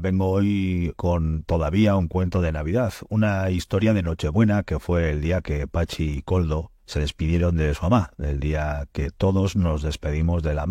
vengo hoy con todavía un cuento de Navidad, una historia de Nochebuena que fue el día que Pachi y Coldo se despidieron de su mamá, el día que todos nos despedimos de la